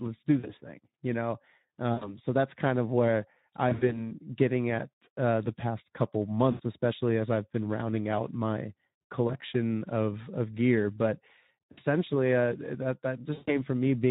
Let's do this thing. You know, um, so that's kind of where I've been getting at uh, the past couple months, especially as I've been rounding out my collection of of gear. But essentially, uh, that that just came from me being